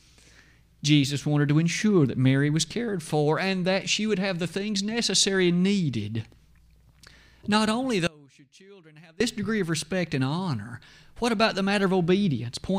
Jesus wanted to ensure that Mary was cared for and that she would have the things necessary and needed. Not only, though, this degree of respect and honor, what about the matter of obedience? Point